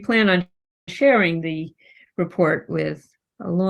plan on sharing the report with a long